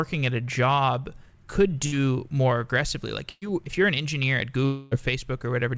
working at a job could do more aggressively. Like if you if you're an engineer at Google Facebook or whatever and